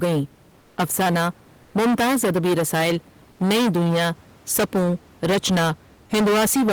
گئیں افسانہ ممتاز ادبی رسائل نئیں دنیا ، سپوں، رچنا، ہندواسی